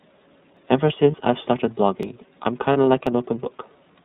ever since I've started blogging I'm kinda like an open book